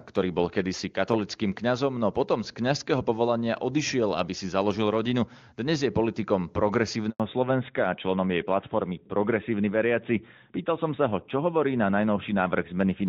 ktorý bol kedysi katolickým kňazom, no potom z kňazského povolania odišiel, aby si založil rodinu. Dnes je politikom progresívneho Slovenska a členom jej platformy Progresívni veriaci. Pýtal som sa ho, čo hovorí na najnovší návrh zmeny